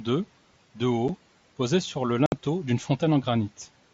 de de haut, posée sur le linteau d'une fontaine en granite.